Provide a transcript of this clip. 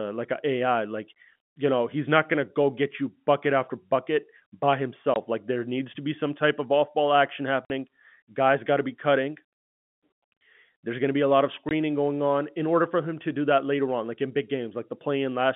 like a AI, like you know, he's not going to go get you bucket after bucket by himself. Like there needs to be some type of off-ball action happening. Guys got to be cutting. There's going to be a lot of screening going on in order for him to do that later on, like in big games, like the play in last